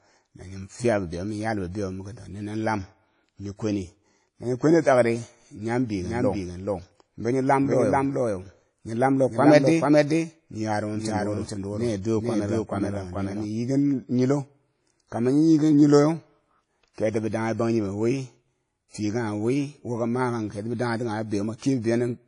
la min fiya be beyo min yal bibeyo mito nimne lam nyi kweni nyi kweni tak rii nyam beyiken lo bo nye lam lo weu, nyi lamlo kwamer di nyi yarumom chonduguro mee dom kwamer ka kwamar oh dila min yiken nyilo kambo nyi nyiken nyilou di ketibi danghe bangjinghe wi feye kanghe wi wo ko makan keti bi danghe ti kanghe bibeyou wo mokiye bi bibeyo nin